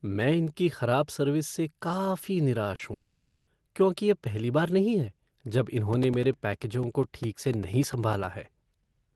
मैं इनकी ख़राब सर्विस से काफ़ी निराश हूँ क्योंकि यह पहली बार नहीं है जब इन्होंने मेरे पैकजों को ठीक से नहीं संभाला है।